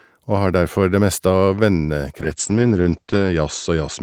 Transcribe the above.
Og har derfor det meste av vennekretsen min rundt jazz og